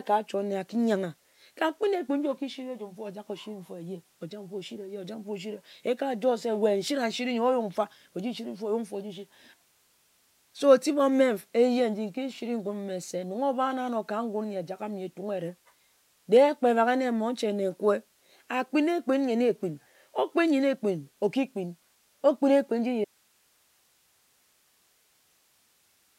ka nchot nne aki yangha. Ka kpin ekpin nji oki siri ajum nfor ori ehye, ojak nfa osiri ehye, si nfor osiri ehye. Eka-joi se we nsira nsiri yor Ayuk nfa asiri ehye ayuk nfa asiri ehye. Oyuk nfa oji siri oyuk ngoi oji siri. So otib omme eaye nki siri ngun mme se, nong oba-own anor ka ngun nyi ejagham nyi Etung ere, de-e kpe baghe nne, monche, nkue, akpin ekpin nyenne ekpin. Okpin nyen-ne ekpin, oki kpin, okpin ekpin yeye, o-mon